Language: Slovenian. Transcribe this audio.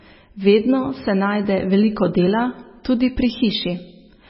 Vedno se najde veliko dela, tudi pri hiši.